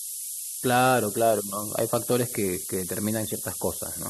claro, claro, ¿no? Hay factores que, que determinan ciertas cosas, ¿no?